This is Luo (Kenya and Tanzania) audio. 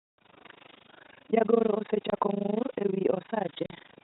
jagoro osechako ng'ur ewi osache